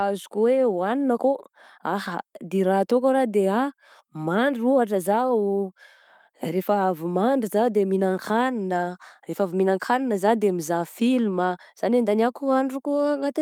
azoko hagnina akao, ahah de raha ataoko arô de ah, mandry ohatra zaho, rehefa avy mandry izao de mihinan-kagnina, rehefa avy mihin-kagnina zah de mizaha film ah, zany andaniako andro anaty